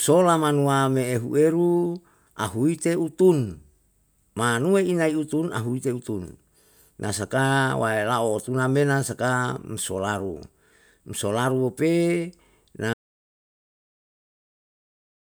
musolamanuwame ehuweru ahuite utun, maine ina utun ahuite utun, na saka waela'o otuna me saka umsolaru, umsolaru upe, na